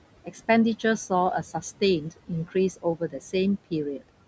expenditure saw a sustained increase over the same period